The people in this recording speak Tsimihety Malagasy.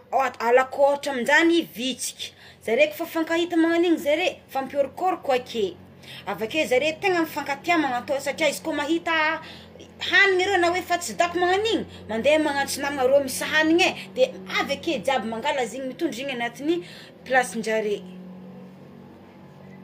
alako ohatry amizany vitsika zaré ko refa mifankahita magnagno igny zare mifampiorokoroka ake avaké zaré tegna mifankatia magna tô satria izy koa mahita hagnigny reo na hoe fatsidako magnan'igny mande magnantso namagna arô misy hagniny e de avy ake izy jiaby mitondra zigny agnaty plasinjare.